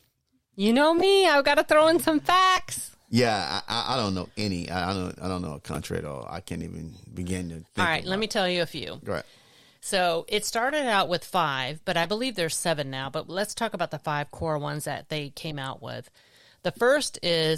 You know me. I've got to throw in some facts. Yeah, I, I don't know any. I, don't. I don't know a country at all. I can't even begin to. all right, let me tell you a few. Right. So it started out with five, but I believe there's seven now. But let's talk about the five core ones that they came out with. The first is